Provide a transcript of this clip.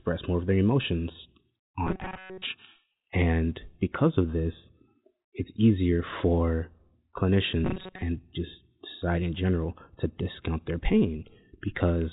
express more of their emotions on average. And because of this, it's easier for clinicians and just society in general to discount their pain because